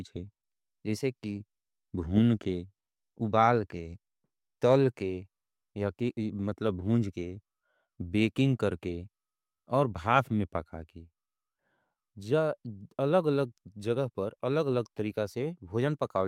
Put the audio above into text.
चे? जैसे की भून के, उबाल के, तल के, या की मतलब भूज के, बेकिंग कर के, और भाफ में पकागे। जया अलग अलग जगफ़ पर, अलग अलग तरीका से भूजन पकावे